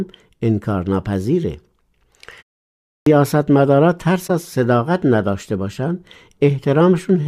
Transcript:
انکار نپذیره سیاست مدارا ترس از صداقت نداشته باشن احترامشون